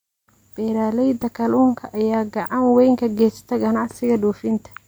Beeralayda kalluunka ayaa gacan weyn ka geysta ganacsiga dhoofinta.